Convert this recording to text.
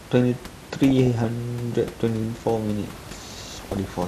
twenty three hundred twenty four minutes forty four